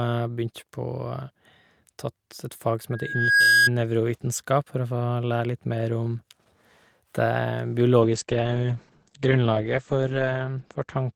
jeg begynte på tatt et fag som heter innføring i nevrovitenskap, for å få lære litt mer om det biologiske grunnlaget for for